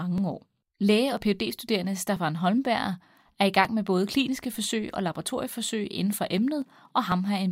mange år. Læge og phd studerende Stefan Holmberg er i gang med både kliniske forsøg og laboratorieforsøg inden for emnet, og ham har jeg